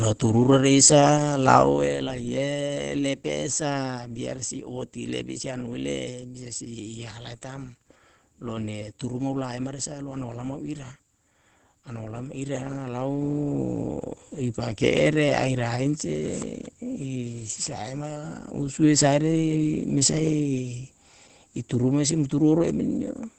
lou turu re isa lauwe laiye lepesa biar si oti le bisa i anue le'e bisa si iahalae tam lone turu ma olae mare sa lo ana olamao ira, ano olama ira lau i pake ere airain se i si sa'ae ma usue sae ri mesai i turu mae se muturu oroe menio